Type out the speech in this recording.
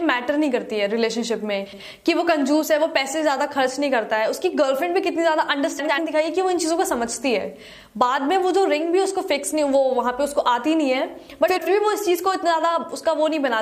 matter नहीं करती है रिलेशनशिप में कि वो कंजूस है वो पैसे ज़्यादा खर्च नहीं करता है उसकी गर्लफ्रेंड भी कितनी ज़्यादा अंडरस्टैंडिंग दिखाई है कि वो इन चीज़ों को समझती है बाद में वो जो रिंग भी उसको फिक्स नहीं वो वहाँ पर उसको आती नहीं है बट फिर भी वो इस चीज़ को इतना ज़्यादा उसका वो नहीं बनाती